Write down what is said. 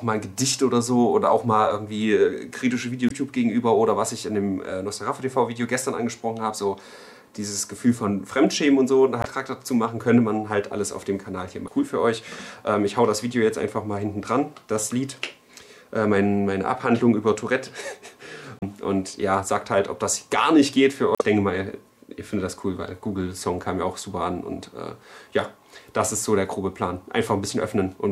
mal ein Gedicht oder so oder auch mal irgendwie äh, kritische Videos YouTube gegenüber oder was ich in dem äh, Nosferatu TV Video gestern angesprochen habe, so dieses Gefühl von Fremdschämen und so und Beitrag dazu machen, könnte man halt alles auf dem Kanal hier cool für euch. Ähm, ich hau das Video jetzt einfach mal hinten dran, das Lied, äh, mein, meine Abhandlung über Tourette. und ja, sagt halt, ob das gar nicht geht für ich denke mal, ich finde das cool, weil Google Song kam ja auch super an und äh, ja, das ist so der grobe Plan. Einfach ein bisschen öffnen und